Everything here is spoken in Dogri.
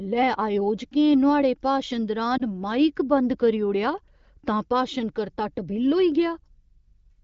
जेल्लै अयोजकें नुआढ़े भाशन दुरान माइक बंद करी ओड़ेआ तां भाशन कर्ता टबिल्ल होई गेआ।